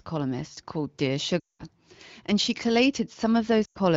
columnist called Dear Sugar, and she collated some of those